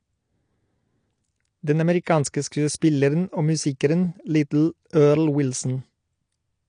Den amerikanske skuespilleren og musikeren "Little" Earl Wilson.